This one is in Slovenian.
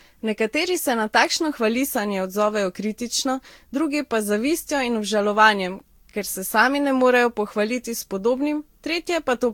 Nekateri se na takšno hvalisanje odzovejo kritično, drugi pa z zavistjo in obžalovanjem, ker se sami ne morejo pohvaliti s podobnim, tretje pa to